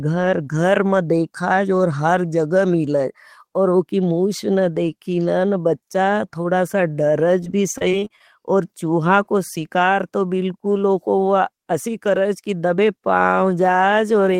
घर घर में देखाज और हर जग मिलाज। और वो की मुष न देखी न बच्चा थोड़ा सा डरज भी सहीं और चुहा को सिकार। तो बिल्कुल वो को असी करज की दबे पाँजाज और